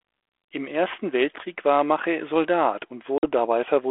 Im Ersten Weltkrieg war Mache Soldat und wurde dabei